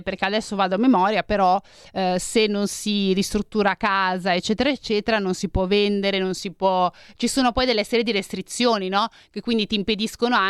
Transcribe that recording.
perché adesso vado a memoria, però eh, se non si ristruttura casa, eccetera, eccetera, non si può vendere, non si può... Ci sono poi delle serie di restrizioni, no? Che quindi ti impediscono